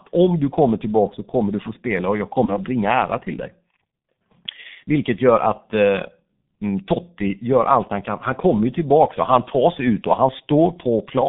om du kommer tillbaka så kommer du få spela och jag kommer att bringa ära till dig. Vilket gör att eh, mm, Totti gör allt han kan. Han kommer ju tillbaka och han tar sig ut och han står på plan.